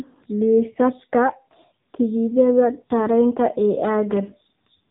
liisaska tigidhada tareenka ee aaggan